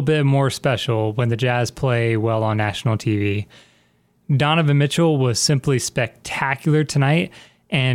bit more special when the Jazz play well on national TV. Donovan Mitchell was simply spectacular tonight, and